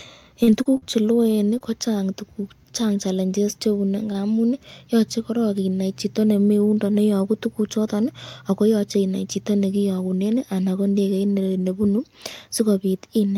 en tukuk cheloen kochang tukuk chang challenges chebune ng'amun yoche korong inai chito nemiyundon neyoku tukuchoton ak ko yoche inaii chito nekiyokunen anan ko ndekeit nebunu sikobiit inai